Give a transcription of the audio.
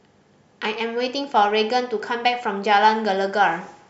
I am waiting for Reagan to come back from Jalan Gelegar